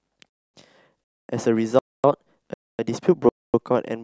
as a result a dispute broke out and